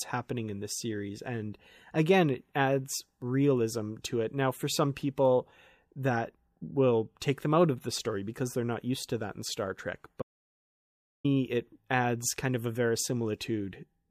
happening in this series. And again, it adds realism to it. Now, for some people, that will take them out of the story because they're not used to that in Star Trek. me, it adds kind of a verisimilitude